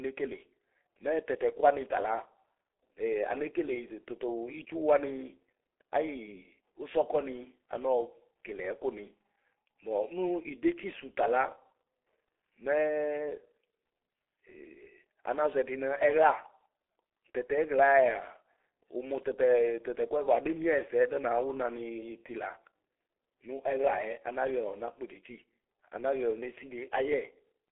nine kele mɛ tɛtɛkuini tala ɛ anekele Tutu wani ayi usɔkɔni anɔɔ keleɛkuni. Bɔ mu idetsi sutala mɛɛ ee anaʒɔɛdi nu ɛɣla: tɛtɛɣla ɛa. umu tɛtɛɛ tɛtɛkua aduenie ayɛsɛ da nawunani itila. nu ɛɣlaɛ anayɔɛ ɔnakpidetsi.